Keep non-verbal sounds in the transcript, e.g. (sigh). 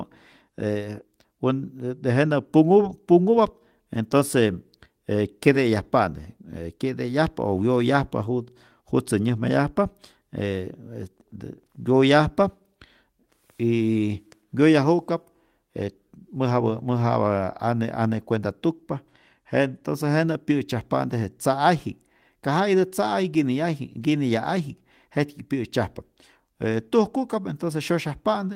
e pun tejenä punhupä punhupäp entonce e kye'te'yajpa'nte e kye'teyjapa o wyoyajpa ju jutzä nyäjmayajp, ee (hesitation) wyoyajpa y wyoyaju'kap je mäjapä mäjapä ane ane'kuenta tukpa, jen entonce jenä pyä'tzyajpa'nte je tza'ayji'k, ka ja itä tza'ay kiniyayji'k kiniya' ayji'k, jet'pi'k pyä'tzyajpa e tujku'kap entonce syosyajpa'nte